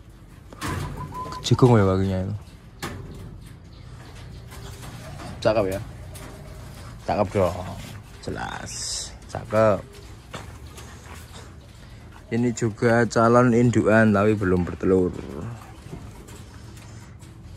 Cukup ya baginya itu. Cakep ya. Cakep dong. Jelas. Cakep. Ini juga calon induan tapi belum bertelur.